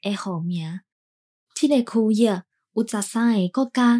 的号名。这个区域有十三个国家，